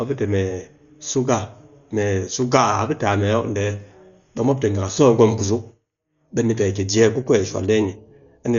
mop ɗi tɨ mee suga, me suga aa, a mop ɗi taa a mee oo dee ɓe mop tɨ ngha kɨ so a gwom kuzuk, ɓe ni pe ki jee ku shwal dee ni. A ni